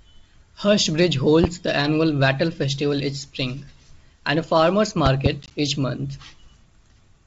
Hurstbridge holds the annual Wattle Festival each spring, and a farmer's market each month.